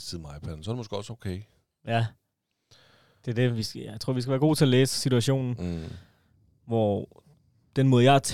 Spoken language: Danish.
sidde med iPad'en. Så er det måske også okay. Ja. Det er det, vi skal, jeg tror, vi skal være gode til at læse situationen, mm. hvor den måde, jeg har